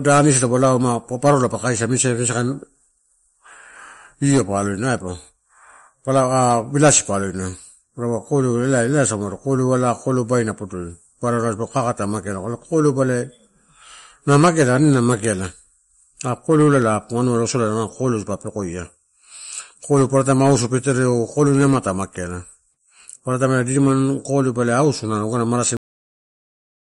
danis ai taupe lao ma po parola pa kaisi misa misa kain, io pa aloina palo-palo ah bilas pa laoina lago kokoleu na elai liasagu, kokoleu ala, kokoleu baina podoi. Papara nalo dipaua kakata na mageala. Kokoleu la ani numageala. Kokoleu la nalo anu losola apuku kokoleu dipa pekoia. Kokoleu paparataim auso pe tere o kokoleu in amatau na